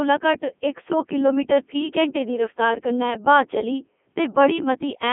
कोला घट्ट इक सौ किलोमीटर फी घैंटे दी रफ्तार कन्नै ब्हाऽ चली ते बड़ी मती